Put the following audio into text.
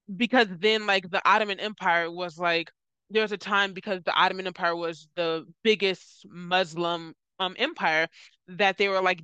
because then like the Ottoman Empire was like there was a time because the Ottoman Empire was the biggest Muslim um empire that they were like